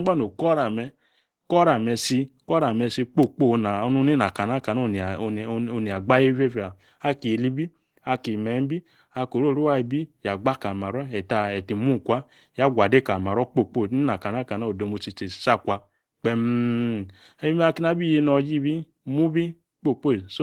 angba no kora isi kpo kpo akung inina kana kana ni gba yiefya. Aki yeela bi aki ime̱nyi ako orio waa bi ya kpa kali imaro eta mun kwa ade kali maro kpo kpo. Inina kana kana odemotsi ti isi akwa kpeem enime keni nabi iyi mibi kpo kpo so